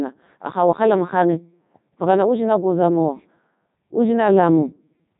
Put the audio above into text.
haha wahala mahanye, pugha udzina gwoza mawa, udzina lamung.